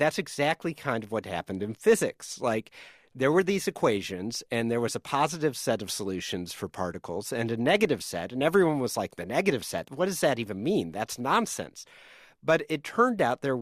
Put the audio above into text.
that's exactly kind of what happened in physics. Like, there were these equations, and there was a positive set of solutions for particles and a negative set. And everyone was like, the negative set? What does that even mean? That's nonsense. But it turned out there